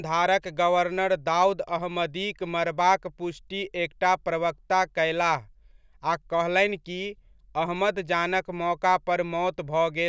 कान्धारक governor Daud अहमदीक मरबाक पुष्टि एकटा प्रवक्ता कयलाह आ कहलनि कि अहमद जानक मौका पर मौत भऽ गेल